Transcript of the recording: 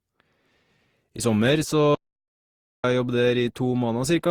I sommer så jeg jobbe der i to måneder, cirka.